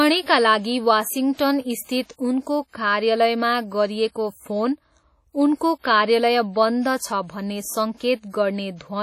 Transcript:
लागि वासिङ्टनस्थित उनको कार्यालयमा गरिएको फोन उनको 'कार्यालय बन्द छ' भन्ने सङ्केत गर्ने